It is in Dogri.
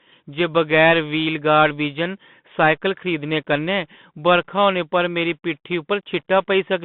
जे बगैर व्हील गार्ड बिजन साइकल खरीदने कन्नै बरखा होने पर मेरी पिट्ठी उप्पर छिट्टां पेई